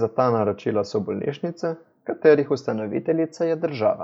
za ta naročila so bolnišnice, katerih ustanoviteljica je država.